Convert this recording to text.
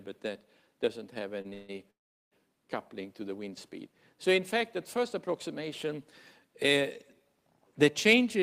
but that doesn't have any coupling to the wind speed. So in fact, at first approximation, uh, the changes